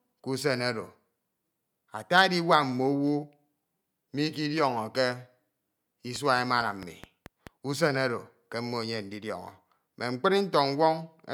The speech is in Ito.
ke usen oro. Ata eduwak mme owu midioñoke isua emana mmi, usen ore ke mme eyem ndidio̱ño. Mme mkpri ntoñwọn